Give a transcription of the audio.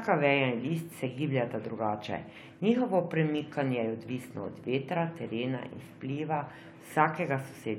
veja in list se gibljeta drugače, njihovo premikanje je odvisno od vetra, terena in vpliva vsakega